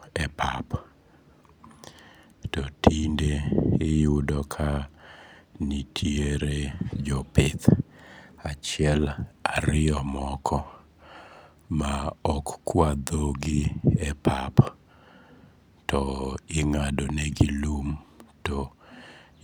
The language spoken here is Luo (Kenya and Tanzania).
e pap to tinde iyudo ka nitiere jopith achiek ariyo moko maok kwa dhogi e pap. To ing'ado negi lum to